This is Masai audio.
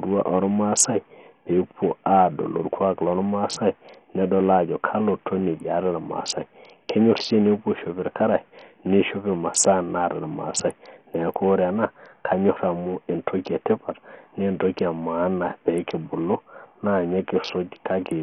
olmsae pepuo adol olkuak lomasae nedol ajo kalo tonei eeta ilmasae, kenyor si nepuo aishop ilkarash, neishop imasaa naata ilmasae, niaku ore ena kanyor amu entoki etipat, na entoki emaana pee kibulu, na ninye kisuj kake